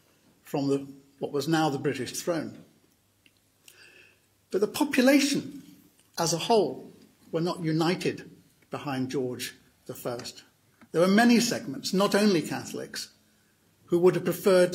from the, what was now the British throne. But the population as a whole were not united behind George the first. There were many segments, not only Catholics, who would have preferred